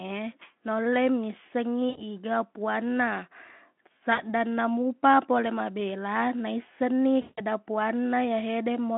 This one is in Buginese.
e, nulle missengngi iga puanna. Saddanna mupa pole mabela, naissenni kkeda puanna yahede